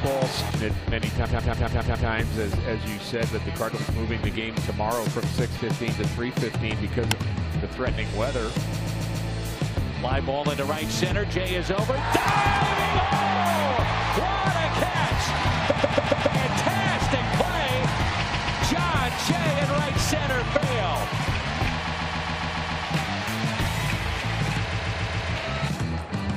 ball's hit many times as, as you said that the Cardinals moving the game tomorrow from 6:15 to 3:15 because of the threatening weather. Fly ball into right center. Jay is over. Diving! Oh! What a catch! Fantastic play. Jon Jay in right center.